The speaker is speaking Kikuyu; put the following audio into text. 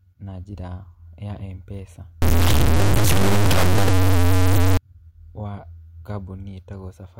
na njĩra ya Mpesa. Mpesa nĩ mũtambo wa kambũni ĩtagwo